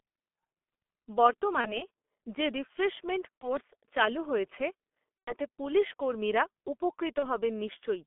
বর্তমানে যে refreshment course চালু হয়েছে, তাতে পুলিশকর্মীরা, উপকৃত হবেন নিশ্চয়